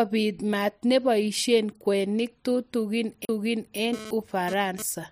Kakopit maaat nepoishe kweinik tutigin eng Ufaransa